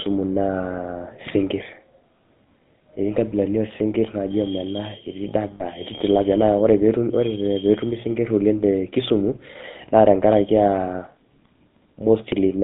Kisumu naa isinkir. Anaa etii nkabilaritin oosinkir anaaji omena, Tilapia, dagaa, naa ore peetumi Isinkir oleng te Kisumu naa tenkaraki aah mostly